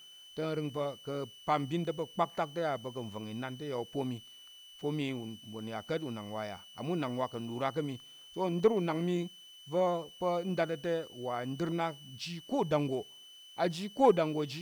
te nrəng pa̱ ka̱ mbin ta̱ pa̱ kpaktak te yà ka̱ nva̱ng inan te yà opo mi, upo yà ka̱t amma unang wa yà, unang uwa ka̱ nlura ká̱ mi, so ndər unang wa ka̱ nda ta̱ te wa ndər ji ko udango a ji ko udanggo ji